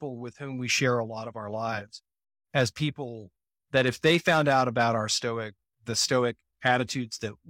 with whom we share a lot of our lives as people that if they found out about our stoic, the stoic attitudes that